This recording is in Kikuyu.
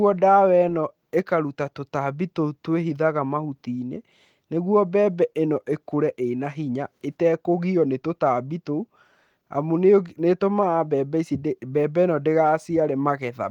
ndawa ĩno ĩkaruta tũtambi tũu twĩhithaga mahuti-inĩ nĩguo mbembe ĩno ĩkũre ĩna hinya, ĩtakũgio nĩ tũtambi tũu, amu nĩ ĩtũmaga mbembe ĩno ndĩgaciare magetha